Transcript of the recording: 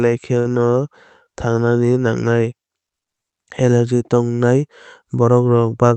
kheno thangnani nangnai. Allergy tongnai borok rokni bagwi